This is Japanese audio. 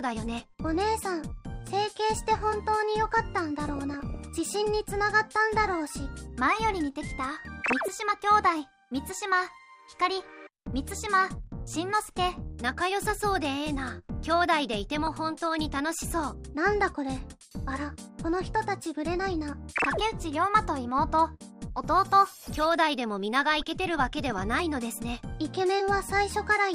だよねお姉さん整形して本当に良かったんだろうな自信につながったんだろうし前より似てきた満島兄弟満島光満島しんのすけ仲良さそうでええな兄弟でいても本当に楽しそうなんだこれバラこの人たちぶれないな竹内龍馬と妹弟兄弟でも皆がイケてるわけではないのですねイケメンは最初からイ